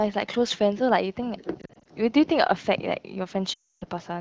but is like close friend so like you that like do you think it will affect like your friendship person